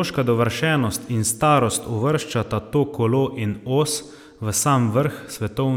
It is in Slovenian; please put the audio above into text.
dovršenost in starost uvrščata to kolo in os v sam vrh svetovne